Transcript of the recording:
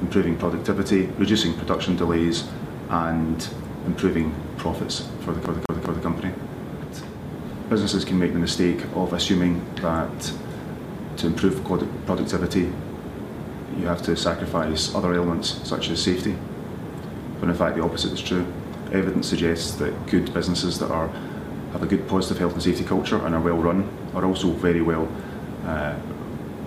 improving productivity, reducing production delays and improving profits for the company. Businesses can make the mistake of assuming that to improve productivity you have to sacrifice other elements such as safety, But in fact the opposite is true. Evidence suggests that good businesses that are have a good positive health and safety culture and are well run, are also very well, uh,